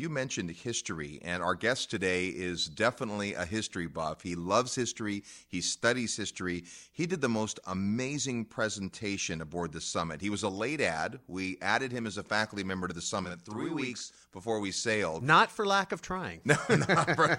You mentioned history, and our guest today is definitely a history buff. He loves history, he studies history. He did the most amazing presentation aboard the summit. He was a late ad. We added him as a faculty member to the summit three weeks before before we sailed. Not for lack of trying. No, not for